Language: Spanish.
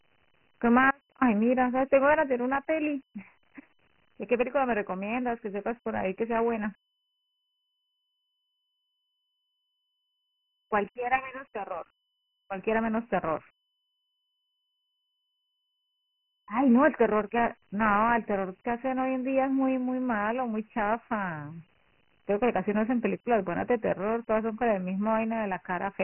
¿qué más? Ay, mira, ¿sabes? Tengo ganas de ver una peli. ¿De qué película me recomiendas? Que sepas por ahí que sea buena. Cualquiera menos terror, cualquiera menos terror. Ay, no, el terror que, no, el terror que hacen hoy en día es muy, muy malo, muy chafa. Creo que casi no hacen películas buenas de terror, todas son con el mismo vaina de la cara